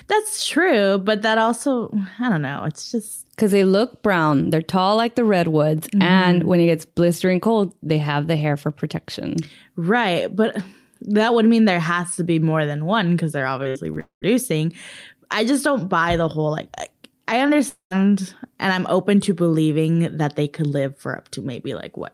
That's true, but that also I don't know. It's just because they look brown. They're tall like the redwoods, mm-hmm. and when it gets blistering cold, they have the hair for protection. Right, but that would mean there has to be more than one because they're obviously reproducing. I just don't buy the whole like. I understand and I'm open to believing that they could live for up to maybe like what